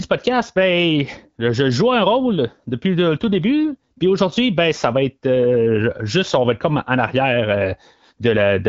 du podcast, ben, je joue un rôle depuis le tout début. Puis aujourd'hui, ben, ça va être euh, juste, on va être comme en arrière de la,